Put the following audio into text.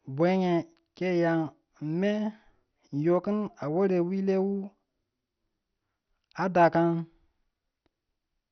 bwenge keya n me n yokin a ware wile wu a dakan